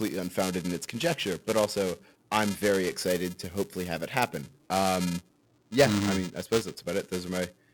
completely unfounded in its conjecture, but also I'm very excited to hopefully have it happen. Um, yeah, mm-hmm. I mean, I suppose that's about it. Those are my